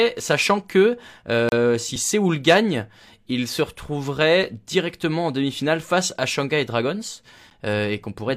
sachant que euh, si Séoul gagne, il se retrouverait directement en demi-finale face à Shanghai Dragons. Euh, et qu'on pourrait